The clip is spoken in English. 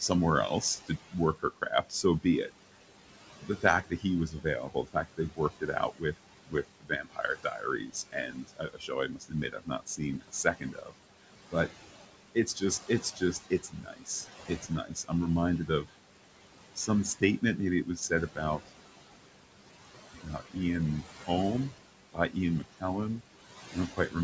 somewhere else to work her craft, so be it. The fact that he was available, the fact that they worked it out with with Vampire Diaries and a, a show I must admit I've not seen a second of, but it's just it's just it's nice. It's nice. I'm reminded of some statement maybe it was said about about Ian Holm by Ian McKellen. I don't quite remember, but